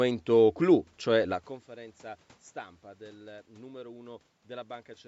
momento clou, cioè la conferenza stampa del numero uno della Banca